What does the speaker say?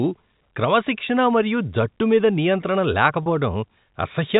క్రమశిక్షణ మరియు జట్టు మీద నియంత్రణ లేకపోవడం